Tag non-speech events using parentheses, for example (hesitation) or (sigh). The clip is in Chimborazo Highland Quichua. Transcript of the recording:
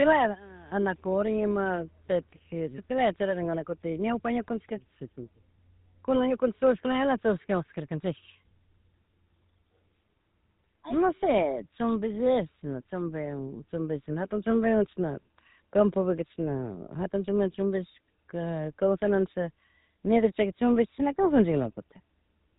Suktilayata (hesitation) anakuren, ima chaytik, shutik layata churarinkunaka kutin, ñawpa ñukanchika. (noise) Kunan ñukanchik churashkalayalatik churishka kawsak karkanchikja. Nose (hesitation) chumbilleresh, chishana chumbe (hesitation) chuberesh na kunan chumbewan chishna campopika, chishna, hatun chumbewan chumbellesh (hesitation) kawsana nisha, (noise) nerdor chay chumbesh chashna kawsanchikala kutin.